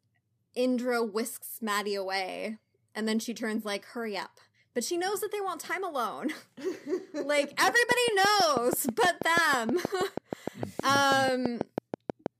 Indra whisks Madi away, and then she turns like, "Hurry up." but she knows that they want time alone. like everybody knows but them. um